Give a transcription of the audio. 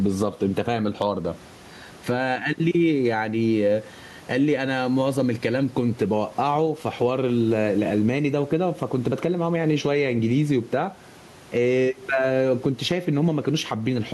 بالظبط انت فاهم الحوار ده فقال لي يعني آه، قال لي انا معظم الكلام كنت بوقعه في حوار ال- الالماني ده وكده فكنت بتكلم معاهم يعني شويه انجليزي وبتاع إيه، فكنت شايف ان هم ما كانوش حابين